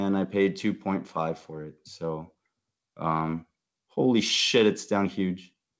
and I paid 2.5 for it. So um holy shit, it's down huge.